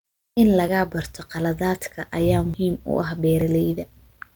In laga barto khaladaadka ayaa muhiim u ah beeralayda.